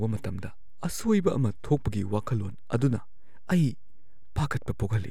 ꯃꯇꯝꯗ ꯑꯁꯣꯏꯕ ꯑꯃ ꯊꯣꯛꯄꯒꯤ ꯋꯥꯈꯜꯂꯣꯟ ꯑꯗꯨꯅ ꯑꯩ ꯄꯥꯈꯠꯄ ꯄꯣꯛꯍꯜꯂꯤ꯫